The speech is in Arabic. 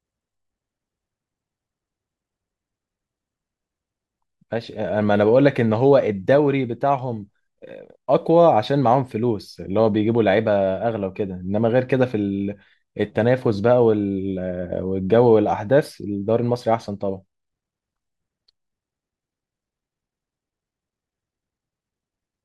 ماشي اما انا بقول لك ان هو الدوري بتاعهم اقوى عشان معاهم فلوس اللي هو بيجيبوا لعيبه اغلى وكده انما غير كده في ال- التنافس بقى وال- والجو والاحداث الدوري المصري احسن طبعا